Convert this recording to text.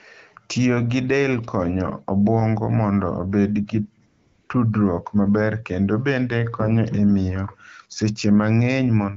Tiyo gi del konyo obwongo mondo obed gi tudruok maber kendo bende konyo e miyo seche mang’eny mondo